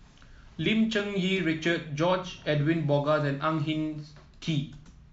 Lim Cherng Yih Richard George Edwin Bogaars and Ang Hin Kee